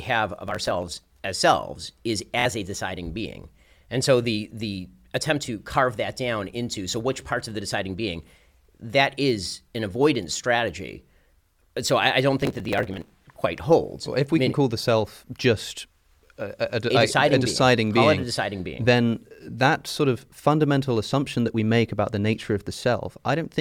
have of ourselves as selves is as a deciding being, and so the the attempt to carve that down into so which parts of the deciding being that is an avoidance strategy. So I, I don't think that the argument quite holds. Well, if we I mean, can call the self just a, a, a deciding, a, deciding being, being, deciding being, then that sort of fundamental assumption that we make about the nature of the self, I don't